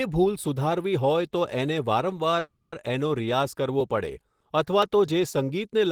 ભૂલ સુધારવી હોય તો એને વારંવાર એનો રીયાઝ કરવો પડે અથવા તો જે સંગીતને